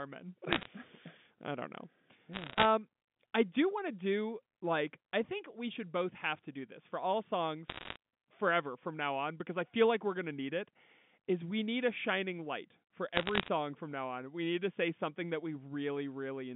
men. I don't know. Yeah. Um, I do want to do like I think we should both have to do this for all songs forever from now on because I feel like we're gonna need it. Is we need a shining light for every song from now on. We need to say something that we really, really